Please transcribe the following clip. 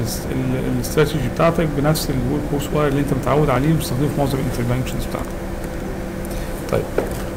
الاستراتيجي بتاعتك بنفس الورك هورس واير اللي انت متعود عليه وبتستخدمه في معظم الانترفنشنز بتاعتك طيب